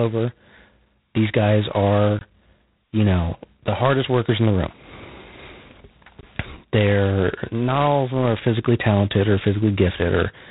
over. These guys are you know, the hardest workers in the room. They're not all of them are physically talented or physically gifted or